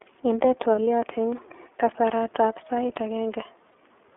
Inde twaliot eng kasaratab sait agenge.